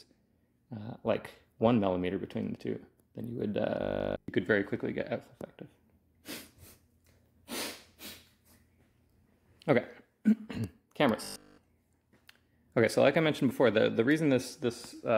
uh, like one millimeter between the two, then you would uh, you could very quickly get F effective. Okay, cameras. Okay, so like I mentioned before, the, the reason this, this uh,